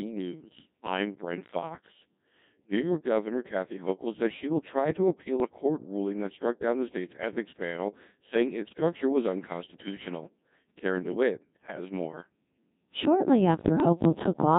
News. I'm Brent Fox. New York Governor Kathy Hochul says she will try to appeal a court ruling that struck down the state's ethics panel, saying its structure was unconstitutional. Karen DeWitt has more. Shortly after Hochul took